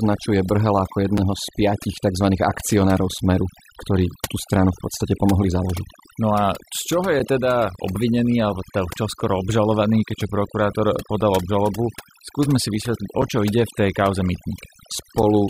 označuje Brhela ako jedného z piatich tzv. akcionárov Smeru, ktorí tú stranu v podstate pomohli založiť. No a z čoho je teda obvinený, alebo teda už čoskoro obžalovaný, keďže prokurátor podal obžalobu? Skúsme si vysvetliť, o čo ide v tej kauze Mytník. Spolu